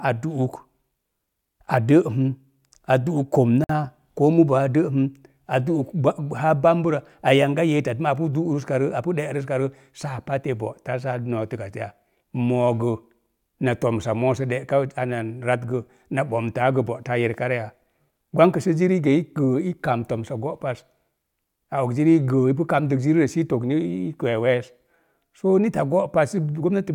a du'uk, a də'm, a du'uk komnaa, koo mubo a də'm, a du'uk haa bambərə, yanga yee tat ma apu du'ruskarə, apu de'rəs karə. Saa pate bota saa nootək at ya. Moogə, na tomsa moosə de'ka anan rat gə, na ɓomtaa gə, bo'ta a yerək areya. Gwankə sə jiri ga i gəə i kam tomsa go'pas. A og jirii gə i pu kamdək jirirə sii togmi i kwee wees. Soo nita go'pat, gomnati